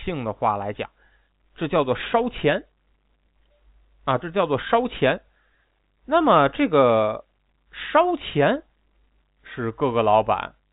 姓的话来讲，这叫做烧钱，啊，这叫做烧钱。那么这个烧钱是各个老板